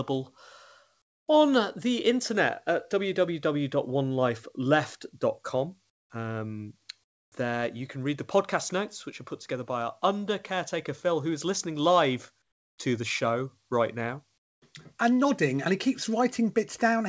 on the internet at www.onelifeleft.com. Um, there you can read the podcast notes, which are put together by our under caretaker Phil, who is listening live to the show right now. And nodding, and he keeps writing bits down